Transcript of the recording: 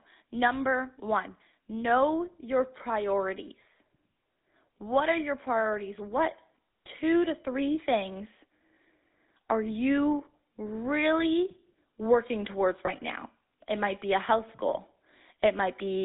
Number one, Know your priorities. What are your priorities? What two to three things are you really working towards right now? It might be a health goal. It might be